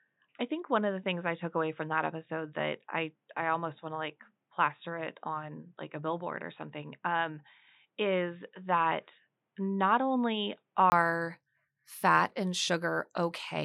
I think one of the things I took away from that episode that I I almost want to like plaster it on like a billboard or something um is that not only are fat and sugar okay,